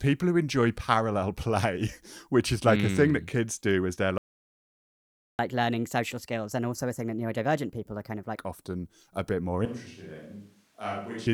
people who enjoy parallel play, which is like mm. a thing that mm. kids do as they're like learning social skills, and also a thing that neurodivergent people are kind of like often a bit more interested in um, which